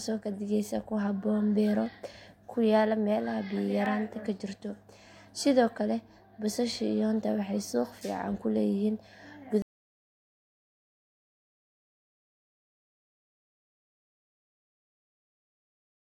taasoo ka dhigaysa ku habboon beero ku yaalla meelaha biyo yaraanta ka jirto sidoo kale basasha iyoonta waxay suuq fiican ku leeyihiin gudaha iyo